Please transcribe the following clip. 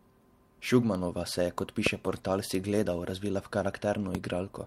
Šugmanova se je, kot piše portal Sigledal, razvila v karakterno igralko.